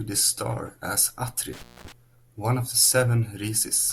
this star as "Atri", one of the Seven Rishis.